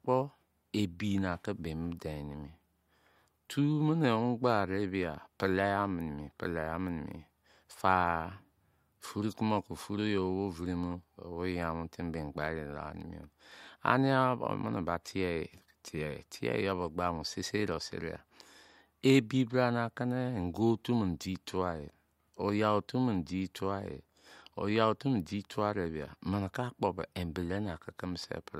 ebi na ke ne beni den mi. Tu mene omo gbade bia pele yan mene pele yan mene fa kumu ke furu ye me ovirimu wo ya tin gbade la an yan omene bi te ta ta yo gba mo sei sei de serai ebi bra na ke ne ingor otu modi tuwa oyah otu mo di tuwa de bia mene ka kpo embele nana kekeme se pre